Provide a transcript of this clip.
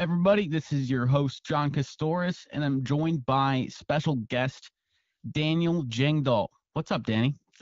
everybody? This is your host, John Kostohris, and I'm joined by special guest, Daniel Gjengdahl. What's up, Danny?